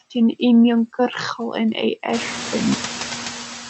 uniongyrchol yn ei erbyn?